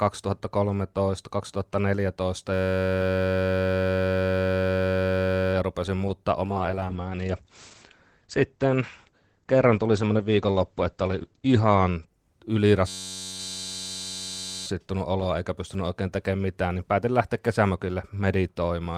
2013-2014 ja rupesin muuttaa omaa elämääni. Ja sitten kerran tuli semmoinen viikonloppu, että oli ihan ylirasittunut olo eikä pystynyt oikein tekemään mitään, niin päätin lähteä kesämökille meditoimaan